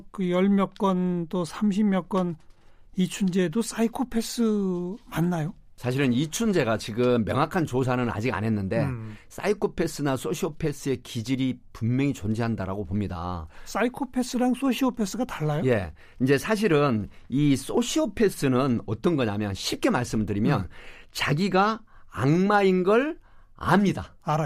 그 열 몇 건 또 삼십 몇 건 이춘재도 사이코패스 맞나요? 사실은 이춘재가 지금 명확한 조사는 아직 안 했는데 음. 사이코패스나 소시오패스의 기질이 분명히 존재한다라고 봅니다. 사이코패스랑 소시오패스가 달라요? 예. 이제 사실은 이 소시오패스는 어떤 거냐면 쉽게 말씀드리면 음. 자기가 악마인 걸 압니다. 알아요.